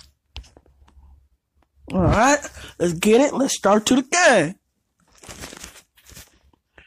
All right, let's get it. Let's start to the game.